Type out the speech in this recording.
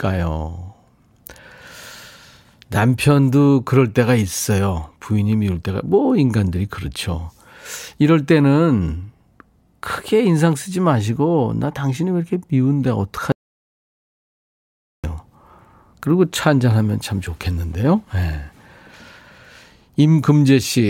미울까요? 남편도 그럴 때가 있어요. 부인이 미울 때가. 뭐, 인간들이 그렇죠. 이럴 때는 크게 인상 쓰지 마시고, 나 당신이 왜 이렇게 미운데 어떡하지? 보세요. 그리고 차 한잔하면 참 좋겠는데요. 네. 임금재 씨,